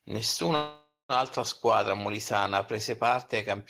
Nessuna altra squadra molisana prese parte ai